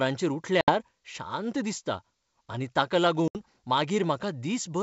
वरांचेर उठल्यार शांत दिसता आनी ताका लागून मागीर म्हाका दिसभर